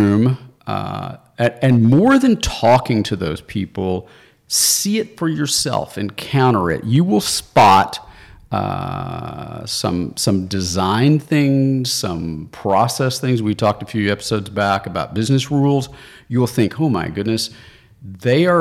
room, uh, and, and more than talking to those people, see it for yourself, encounter it. You will spot. Uh, some some design things, some process things. We talked a few episodes back about business rules. You'll think, oh my goodness, they are